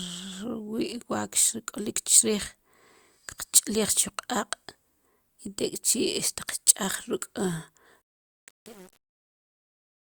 rwi' wakx ri k'olik chriij xtiqch'lij chu q'aq' i tek'chi' teqch' xteqch'aj ruk' k'tenya'